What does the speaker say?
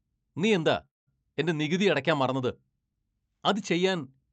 നീ എന്താ എന്റെ നികുതി അടയ്ക്കാൻ മറന്നത്? അത് ചെയ്യാൻ